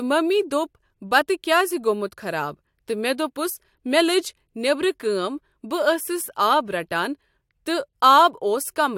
مٔمی دوٚپ بَتہٕ کیٚازِ گوٚمُت خراب تہٕ مےٚ دوٚپُس مےٚ لٔجۍ نیٚبرٕ کٲم بہٕ ٲسٕس آب رَٹان تہٕ آب اوس کَمٕے۔